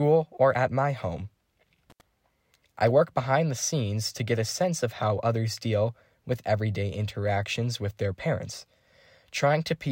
school or at my home. I work behind the scenes to get a sense of how others deal with everyday interactions with their parents, trying to piece